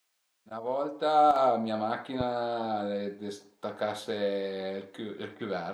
Ün-a volta mia machina al e dëstacase ël cüverc